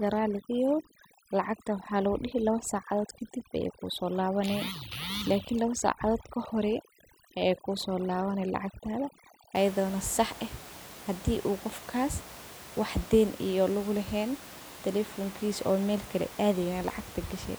raali kayahay lacagta waxa lagu dihi laabo saacadod kadiib ayey kusolaabani lakini laabo sacadod kahor ayeey kusolaaban lacagtada ayadoo sax ah hadii u qofkas wax Deen iyo lagulaheen telephone kiisa oo meel kalee adeeyn lacagta gashee